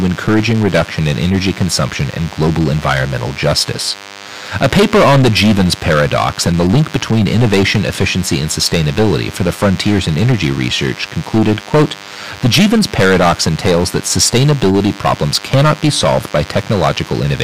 encouraging reduction in energy consumption and global environmental justice a paper on the Jevons paradox and the link between innovation, efficiency, and sustainability for the Frontiers in Energy Research concluded, quote, "The Jevons paradox entails that sustainability problems cannot be solved by technological